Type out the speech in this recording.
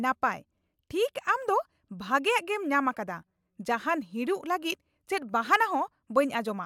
ᱱᱟᱯᱟᱭ, ᱴᱷᱤᱠ ᱟᱢ ᱫᱚ ᱵᱷᱟᱜᱮᱭᱟᱜ ᱜᱮᱢ ᱧᱟᱢ ᱟᱠᱟᱫᱼᱟ ᱾ ᱡᱟᱦᱟᱱ ᱦᱤᱲᱩᱡ ᱞᱟᱹᱜᱤᱫ ᱪᱮᱫ ᱵᱟᱦᱟᱱᱟ ᱦᱚᱸ ᱵᱟᱹᱧ ᱟᱧᱡᱚᱢᱟ